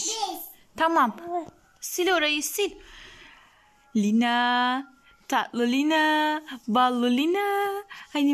Ne? Tamam. Sil orayı sil. Lina. Tatlı Lina. Ballı Lina. Hani